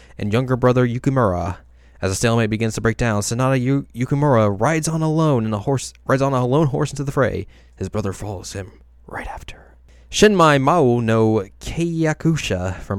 and younger brother Yukimura. As the stalemate begins to break down, Sanada Yukimura rides on alone in a horse rides on a lone horse into the fray. His brother follows him right after. Shinmai Mao no Keiyakusha from